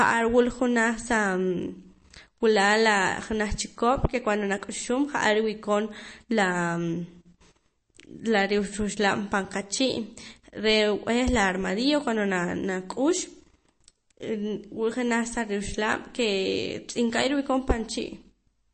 ja'ar wul junaj saa wula la janaj chikop ke cuando nak'uxum ja'ar riwii'kon la la ruxlaab' pan qachii' re' b'eh la armadillo cuando na naa k'ux wula jenaj sa ruxlaab' kee tx'inka'ya riwii' koon pan chii'